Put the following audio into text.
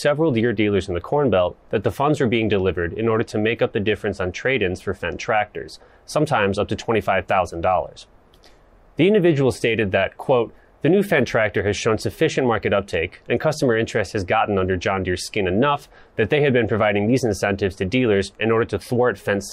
several Deere dealers in the Corn Belt that the funds were being delivered in order to make up the difference on trade ins for Fendt tractors, sometimes up to $25,000. The individual stated that, quote, the new Fendt tractor has shown sufficient market uptake, and customer interest has gotten under John Deere's skin enough that they had been providing these incentives to dealers in order to thwart Fendt's